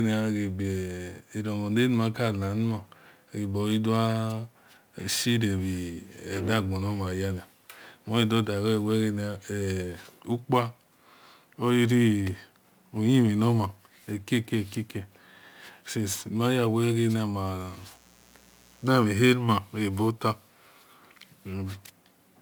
ghe eromhon nerima ka nani ma ebo ghi do gha si re bhe daghon no nu hiania moghi do daghole ghe ukpa o ghi ru-yin-mhin-nor ma ekeke since nimu ya wel ghe nia ma da mhe he̠ rima eboter